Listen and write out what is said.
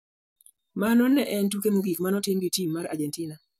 Mano ne en tuke mogik ma ne otimo gi tim mar Argentina.